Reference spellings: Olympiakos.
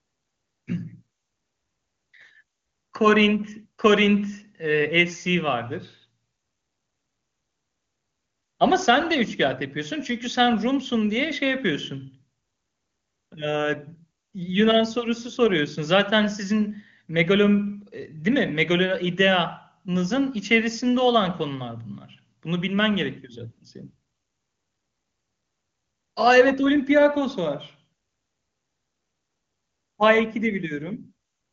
Korint, Korint e, FC vardır. Ama sen de üç kağıt yapıyorsun. Çünkü sen Rumsun diye şey yapıyorsun. Ee, Yunan sorusu soruyorsun. Zaten sizin megalom, e, değil mi? Megaloideanızın içerisinde olan konular bunlar. Bunu bilmen gerekiyor zaten senin. Aa evet Olympiakos var. Pay 2 de biliyorum.